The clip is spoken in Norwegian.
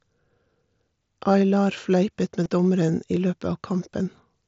Aylar fleipet med dommeren i løpet av kampen.